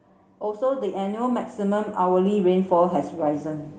also the annual maximum hourly rainfall has risen